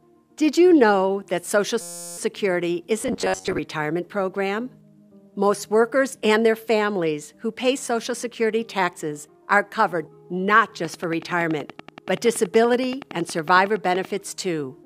Did you know that Social Security isn't just a retirement program? Most workers and their families who pay Social Security taxes are covered not just for retirement, but disability and survivor benefits too.